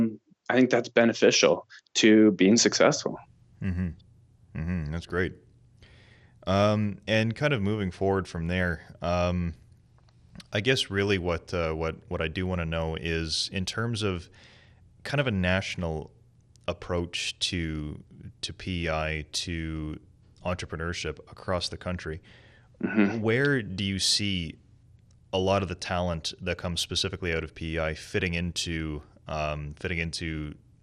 I think that's beneficial to being successful. Mm-hmm. Mm-hmm. That's great. Um, and kind of moving forward from there, um, I guess really what uh, what what I do want to know is in terms of kind of a national approach to to PI to entrepreneurship across the country. Mm-hmm. Where do you see a lot of the talent that comes specifically out of PEI fitting into um, fitting into